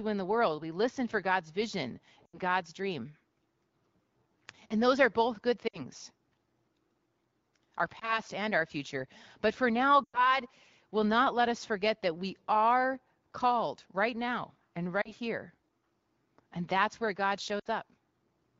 in the world. We listen for God's vision God's dream. And those are both good things, our past and our future. But for now, will not let us forget that we are called right now and right here. And that's where God shows up.